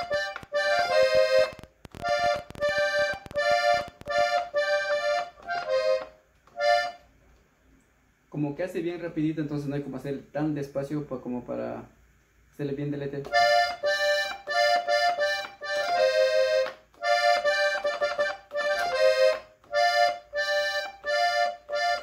Casi bien rapidito, entonces no hay como hacer tan despacio como para hacerle bien delete.